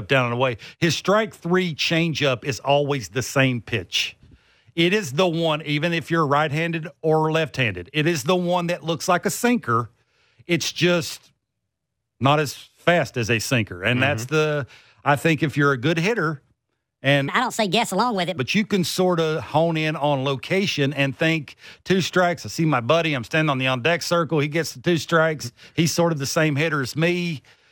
down and away. His strike three changeup is always the same pitch. It is the one, even if you're right handed or left handed, it is the one that looks like a sinker. It's just not as fast as a sinker. And mm-hmm. that's the, I think if you're a good hitter, and I don't say guess along with it, but you can sort of hone in on location and think two strikes. I see my buddy, I'm standing on the on deck circle. He gets the two strikes. He's sort of the same hitter as me.